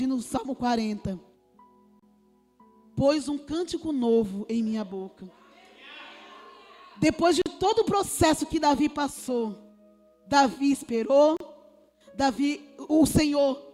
no Salmo 40. Pôs um cântico novo em minha boca depois de todo o processo que Davi passou, Davi esperou, Davi, o Senhor